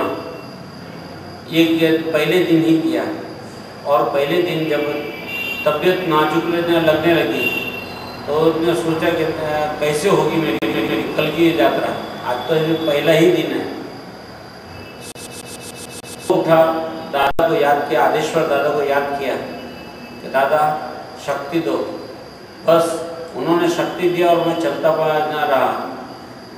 ये पहले दिन ही किया और पहले दिन जब तबीयत नाजुक लगने लगी तो उसने सोचा कि कैसे होगी मेरी कल की यात्रा आज तो पहला ही दिन है उठा दादा को याद किया आदेश्वर दादा को याद किया कि दादा शक्ति दो बस उन्होंने शक्ति दिया और मैं चलता पड़ा रहा